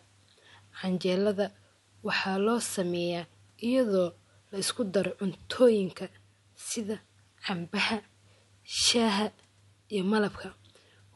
canjelada waxaa loo sameeya iyado lisku daaro cuntoyinka sida cambaha, shaha iyo malabka